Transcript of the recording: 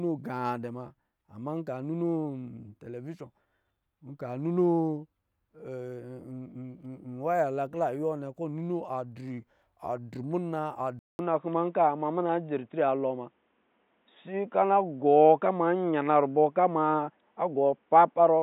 gaa dɛ ma nka ninoo ntɛlevishɔ, nka ninoo nwavga la kɔ̄ la yiwɔ nnɛ kɔ̄ ninoo adri-adri muna adri muna kuma ka ma mirra jɛ ritre alɔɔ muna se ka na gɔɔ ka ma yana rubɔ ka gɔɔ paparɔ